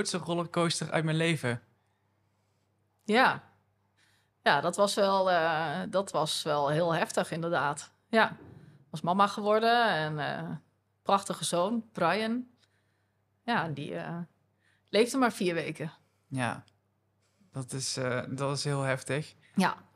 rollercoaster uit mijn leven. Ja ja, dat was wel, eh, dat was wel heel heftig, inderdaad. Ja, was mama geworden en eh, prachtige zoon, Brian. Ja, die eh, leefde maar vier weken. Ja, dat is, dat is heel heftig. Ja, dat